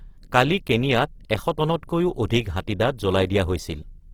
কালি কেনিয়াত এশ টনতকৈ অধিক হাতীদাঁত জ্বলাই দিয়া হৈছিল।